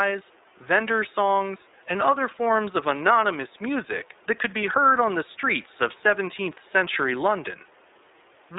cries, vendor songs, and other forms of anonymous music that could be heard on the streets of 17th century London. The